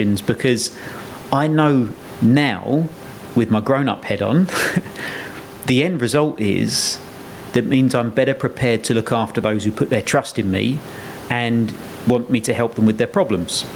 because I know now with my grown up head on, the end result is that means I'm better prepared to look after those who put their trust in me and want me to help them with their problems.